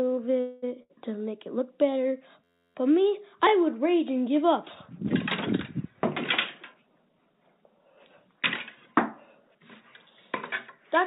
move it to make it look better. But me, I would rage and give up. That's